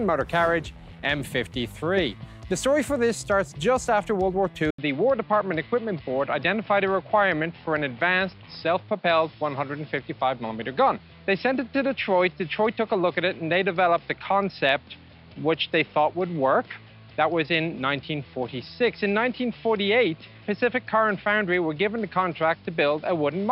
motor carriage, M53. The story for this starts just after World War II, the War Department Equipment Board identified a requirement for an advanced, self-propelled 155mm gun. They sent it to Detroit, Detroit took a look at it, and they developed the concept which they thought would work. That was in 1946. In 1948, Pacific Car and Foundry were given the contract to build a wooden